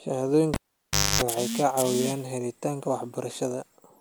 Shahaadooyinka waxay ka caawiyaan helitaanka waxbarashada.